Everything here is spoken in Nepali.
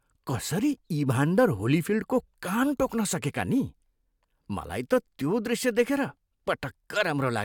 कसरी इभान्डर होलीफिल्डको कान टोक्न सकेका नि? मलाई त त्यो दृष्य देखेर पटक्क राम्रो